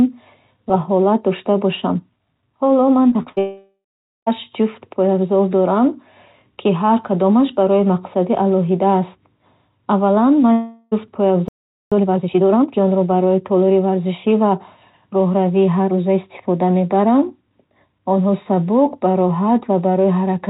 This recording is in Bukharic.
ва ҳолат дошта бошам. Ҳоло ман тақрибан ҳашт ҷуфт пойафзол дорам, ки ҳар кадомаш барои мақсади алоҳида аст. Аввалан, ман ҷуфт пойафзоли варзишӣ дорам, ки онро барои толори варзишӣ ва роҳравии ҳаррӯза истифода мебарам. Онҳо сабук, бароҳат ва барои ҳаракати